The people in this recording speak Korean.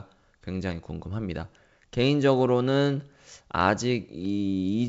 굉장히 궁금합니다. 개인적으로는 아직 이